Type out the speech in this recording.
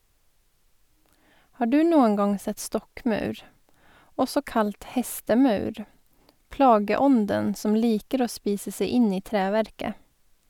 Har du noen gang sett stokkmaur, også kalt hestemaur, plageånden som liker å spise seg inn i treverket?